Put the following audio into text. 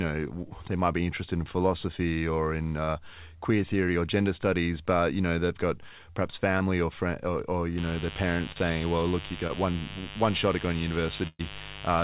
know, they might be interested in philosophy or in, uh, queer theory or gender studies, but you know they've got perhaps family or or, or you know their parents saying, "Well, look, you got one one shot at going to university. Uh, do